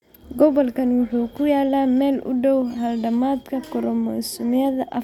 Gobolkani wuxuu ku yaalaa meel u dhow hal dhamaadka koromosoomyada